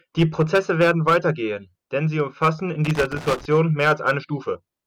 Die Prozesse werden weitergehen, denn sie umfassen in dieser Situation mehr als eine Stufe.